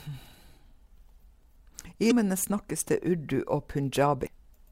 I rommene snakkes det urdu og punjabi.